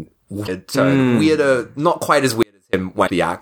weird turn. Mm. Weirder, not quite as weird him wanking the axe,